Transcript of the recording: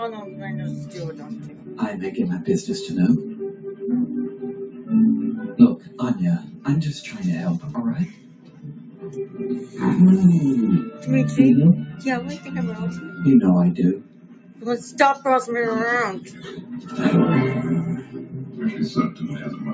know grand Duchess do or don't do. I make it my business to know. Look, Anya, I'm just trying to help, all right? Dimitri, mm -hmm. yeah, what do you think I'm You know I do. Well, stop bossing me around certainly has a mind